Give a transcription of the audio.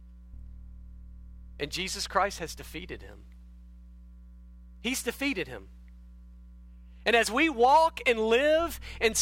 And Jesus Christ has defeated him. He's defeated him. And as we walk and live in